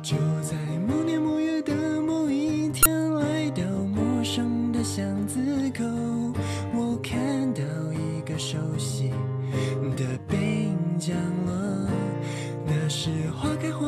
就在某年某月的某一天，来到陌生的巷子口，我看到一个熟悉的背影降落。那是花开花